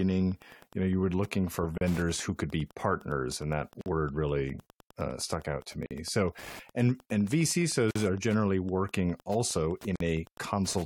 beginning, you know, you were looking for vendors who could be partners, and that word really uh, stuck out to me. So, and and vCISOs are generally working also in a consultative